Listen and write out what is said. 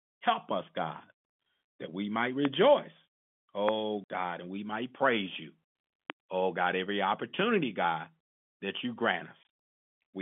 Help us, God, that we might rejoice, oh God, and we might praise you oh God, every opportunity, God, that you grant us. We